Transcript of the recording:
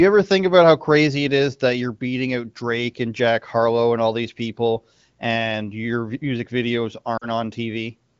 you ever think about how crazy it is that you're beating out Drake and Jack Harlow and all these people, and your music videos aren't on TV?